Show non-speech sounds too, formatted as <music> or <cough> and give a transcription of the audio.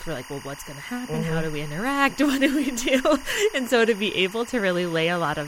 we we're like, well, what's going to happen? Mm-hmm. How do we interact? <laughs> What do we do? and so to be able to really lay a lot of